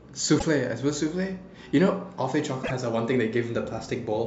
souffle was it souffle you know awfully chocolate has that one thing they give in a plastic bowl